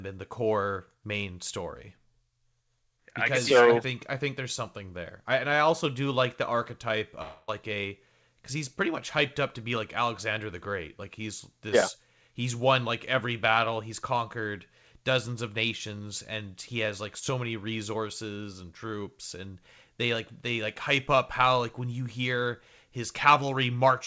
in the core main story. Because I, so. I think I think there's something there. I, and I also do like the archetype like a because he's pretty much hyped up to be like Alexander the Great. Like he's this yeah. he's won like every battle, he's conquered dozens of nations and he has like so many resources and troops and they like they like hype up how like when you hear his cavalry marching